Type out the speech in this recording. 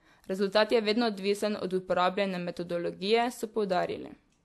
Rezultat je vedno odvisen od uporabljene metodologije, so poudarili.